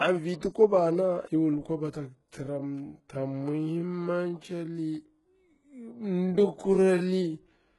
an viti kwaba ana tsak tiramta muhimmanci mdi kur alli